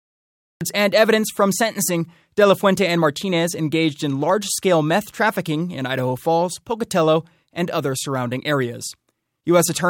to and evidence from sentencing, De La Fuente and Martinez engaged in large scale meth trafficking in Idaho Falls, Pocatello, and other surrounding areas. U.S. Attorney